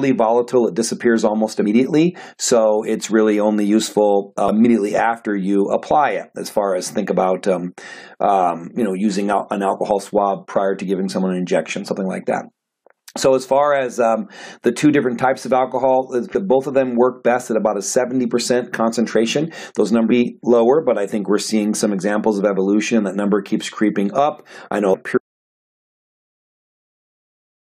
volatile. It disappears almost immediately. So it's really only useful uh, immediately after you apply it. As far as think about um, um, you know using an alcohol swab prior to giving someone an injection, something like that. So, as far as um, the two different types of alcohol, it appears that both of them work best at about a 70% concentration. Those numbers be lower, but I think we're seeing some examples of evolution. That number keeps creeping up. I know, like Purell, 62%